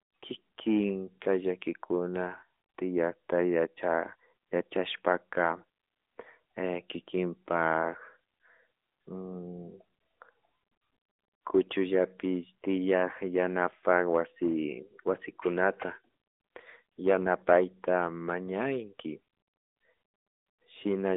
Kikin kay llakinkuna tiakta yachashpaka kikinpak kuchullapik tiak yanapak wasi wasikunata yanapayka mañayki